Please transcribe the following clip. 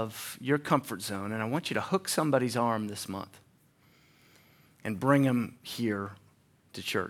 of your comfort zone, and I want you to hook somebody's arm this month and bring them here to church,